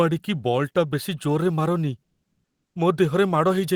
ଆଡ଼ିକି ବଲ୍‌ଟାକୁ ବେଶି ଜୋର୍‌ରେ ମାରନି । ମୋ ଦେହରେ ମାଡ଼